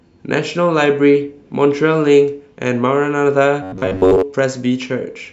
National Library Montreal LINK and Maranatha Bible Presby Church